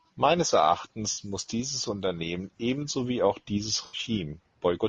Meines Erachtens muss dieses Unternehmen ebenso wie auch dieses Regime